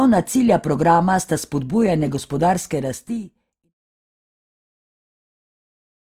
Glavna cilja programa sta spodbujanje gospodarske rasti in na tej podlagi nadaljevanje javnofinančne